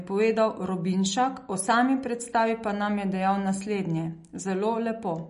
povedal Robinšak, o sami predstavi pa nam je dejal naslednje: 'Zelo lepo.